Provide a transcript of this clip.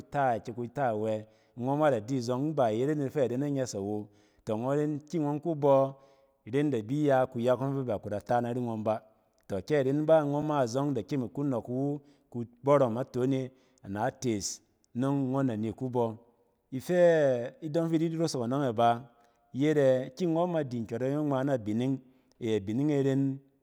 ta, kɛ kɛ anyɛs da fok kuyak wu ta, kɛ ku ta awɛ. Ngↄn ma da di zↄng in baa yet anet fɛ a ren anyɛs awo tↄ ngↄn ren ki ngↄn kubↄ iren da bi ya kuyak ↄng fɛ ba ku ta ta nari ngↄn ba. Tↄ kɛ aren ba, ngↄn ma azↄng da kyem ikku nↄk iwu kubↄrↄ naton e ana tees nↄng ngↄn da ni kubↄ. Ifɛ-idↄng fi idi rosok anↄng e ba, yet ɛ-ki ngↄn ma di nkyↄrↄk yↄng ngma na bining, ey, a bining e ren